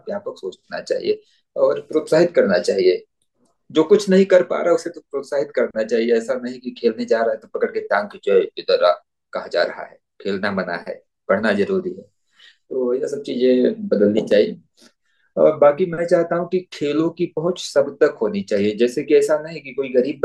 व्यापक सोचना चाहिए और प्रोत्साहित करना चाहिए जो कुछ नहीं कर पा रहा उसे तो प्रोत्साहित करना चाहिए ऐसा नहीं कि खेलने जा रहा है तो पकड़ के टांग खींचो इधर आ, कहा जा रहा है खेलना मना है पढ़ना जरूरी है तो ये सब चीजें बदलनी चाहिए और बाकी मैं चाहता हूँ कि खेलों की पहुंच सब तक होनी चाहिए जैसे कि ऐसा नहीं कि कोई गरीब